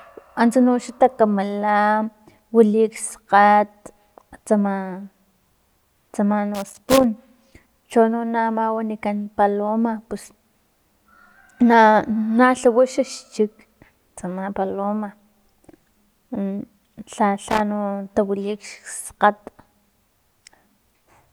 antsa no xa takamala wili kskgat tsama tsama no spun chono na ama wanican paloma pus na- nalhawa xchik tsama paloma lha- lha no tawili kskgat.